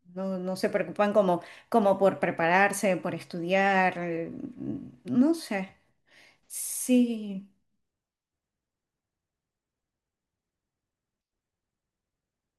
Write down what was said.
no, no se preocupan como, como por prepararse, por estudiar, eh, no sé. Sí,